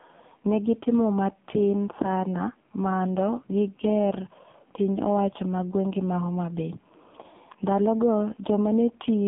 ne gitimo matin sana mondo giger piny owacho mag gwenge' ma Homabay ndalogo jomane tiyo